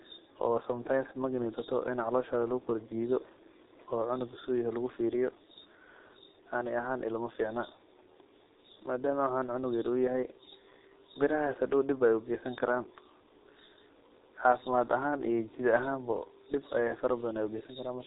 oo sometimes in ee magnet wadato aya caloshaada lagu qawani oo lagu korjido ona lagu firiyo ani ahan ilama ficna madama cunugan cunug yar u yahay birahas hadow dib ayey u kesan karan tas ani ahan dib fara badan ayey ukensan karan